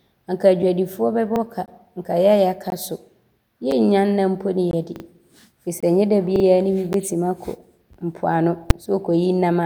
nka adwadifoɔ bɛbɔ ka, nka yɛ a yɛaka so yɛnnya nnam mpo ne yɛadi firi sɛ nyɛ dabiara ne bi bɛtim akɔ mpoano sɛ ɔrekɔyi nnam